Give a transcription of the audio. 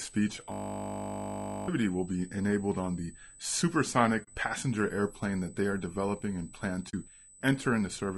speech on connectivity will be enabled on the supersonic passenger airplane that they are developing and plan to enter into service